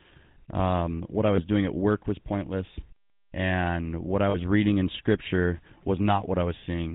Um, what I was doing at work was pointless, and what I was reading in Scripture was not what I was seeing